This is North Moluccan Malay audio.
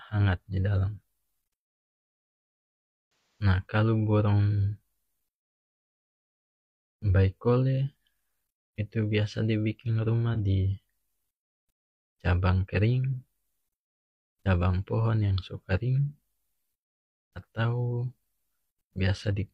hangat didalam nah kalu burung baikole itu biasa dia biking rumah di cabang kering cabang pohon yang so kering atau biasa di